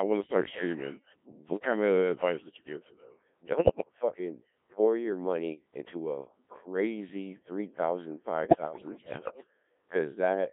want to start streaming. What kind of advice would you give to them? Don't fucking pour your money into a crazy 3,000, 5,000 setup because that